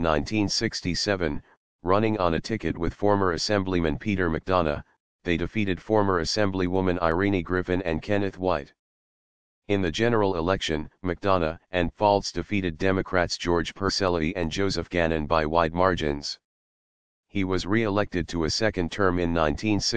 1967, running on a ticket with former Assemblyman Peter McDonough, they defeated former Assemblywoman Irene Griffin and Kenneth White. In the general election, McDonough and Pfaltz defeated Democrats George Purcelli and Joseph Gannon by wide margins. He was re-elected to a second term in